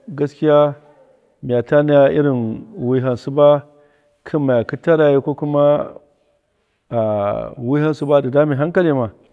gaskiya miyata naya irin wiham stab ktmayakt tu rayi kokuma a wiham ndi damt hanka lima